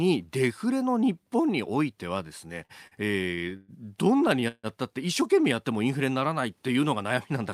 にデフレの日本においてはですね、えー、どんなにやったって一生懸命やってもインフレにならないっていうのが悩みなんだから、